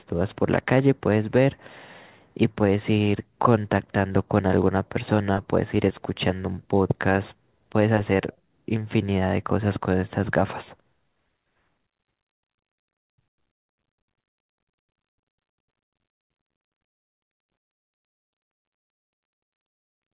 Tú vas por la calle, puedes ver. y puedes ir contactando con alguna persona, puedes ir escuchando un podcast, puedes hacer infinidad de cosas con estas gafas.